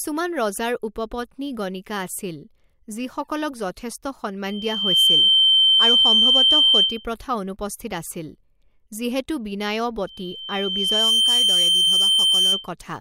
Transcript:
কিছুমান ৰজাৰ উপপত্নী গণিকা আছিল যিসকলক যথেষ্ট সন্মান দিয়া হৈছিল আৰু সম্ভৱতঃ সতী প্ৰথা অনুপস্থিত আছিল যিহেতু বিনায়বতী আৰু বিজয়ঙ্কাৰ দৰে বিধবাসকলৰ কথা